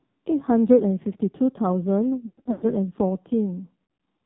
eight hundred and fifty two thousand One Hundred and fourteen